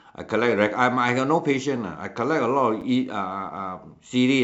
I collect like I I got no patient lah I collect a lot of E uh uh uh C_D